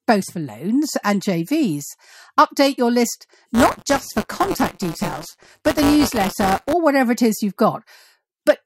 both for loans and JVs. Update your list not just for contact details, but the newsletter or whatever it is you've got